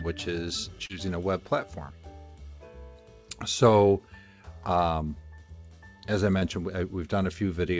which is choosing a web platform. So, um, as I mentioned, uh, we've done a few videos